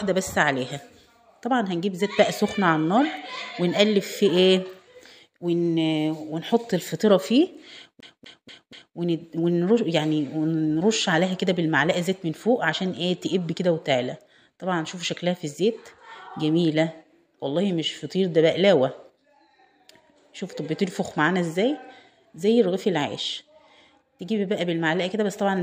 بس عليها طبعا هنجيب زيت بقى سخنة على النار ونقلب في ايه ون... ونحط الفطيرة فيه ون... ونرش يعني ونرش عليها كده بالمعلقة زيت من فوق عشان ايه تقب كده وتعلى طبعا شوفوا شكلها في الزيت جميلة والله مش فطير ده بقلاوة شفتوا بتنفخ معانا ازاي زي رغيف العيش تجيبي بقى بالمعلقة كده بس طبعا